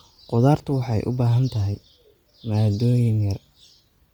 khudaartu waxay u baahan tahay maaddooyin yar.